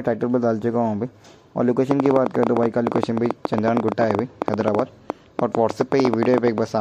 title पर डाल चुका हूँ भाई और लोकेशन की बात करें तो भाई का लोकेशन भाई चंद्रान गुट्टा है भाई हैदराबाद और व्हाट्सएप पे ये वीडियो पे एक बार